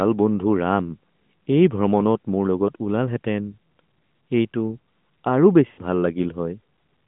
ভাল বন্ধু ৰাম এই ভ্ৰমণত মোৰ লগত ওলালহেঁতেন। এইটো আৰু বেছি ভাল লাগিল হয়।